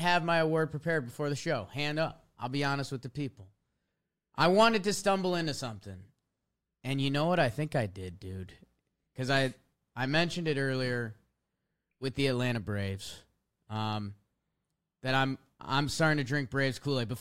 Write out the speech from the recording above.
have my award prepared before the show. Hand up. I'll be honest with the people. I wanted to stumble into something. And you know what? I think I did, dude. Because I I mentioned it earlier with the Atlanta Braves. Um, that I'm I'm starting to drink Braves Kool Aid.